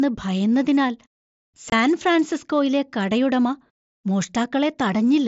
ഭയന്നതിനാൽ സാൻ ഫ്രാൻസിസ്കോയിലെ കടയുടമ മോഷ്ടാക്കളെ തടഞ്ഞില്ല.